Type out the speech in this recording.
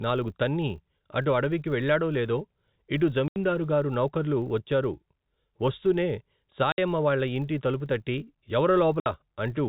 నాలుగు తన్ని, అటు అడివికి వెళ్ళాడో లేదో, ఇటు జమీందారుగారి నౌకర్లు వచ్చారు వస్తూనే, శాయమ్మవాళ్ళ యింటి తలుపు తట్టి ఎవరు లోపల అంటూ